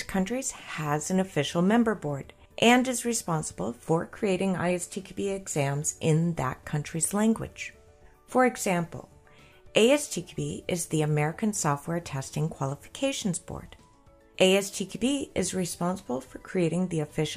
countries has an official member board and is responsible for creating ISTQB exams in that country's language. For example, ASTQB is the American Software Testing Qualifications Board. ASTQB is responsible for creating the official